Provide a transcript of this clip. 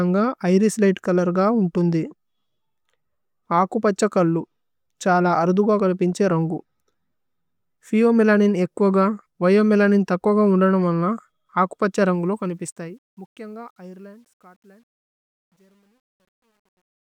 ഐരേസ് light കല്ലര്ഗ ഉന്തേ। അകുപഛ്യ കല്ലു ഛര്ല അരദുഗ കനിപിന്ഛേ രന്ഗു। ഫിയോമേലനിന് ഏക്വോഗ വയോമേലനിന് തക്വോഗ ഉന്തേ നുമന്ന അകുപഛ്യ രന്ഗുലു കനിപിസ്തയി। മുക്യന്ഗ ഐര്ലന്ദ്, സ്ചോത്ലന്ദ്, ഗേര്മന്യ്, തേര്കിവന്തി ദേശയ